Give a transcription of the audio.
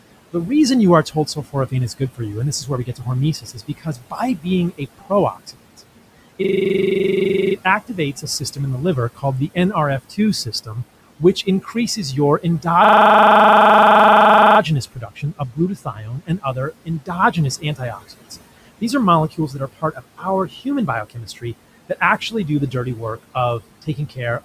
The reason you are told sulforaphane is good for you, and this is where we get to hormesis, is because by being a prooxidant, it activates a system in the liver called the NRF2 system, which increases your endogenous production of glutathione and other endogenous antioxidants. These are molecules that are part of our human biochemistry that actually do the dirty work of taking care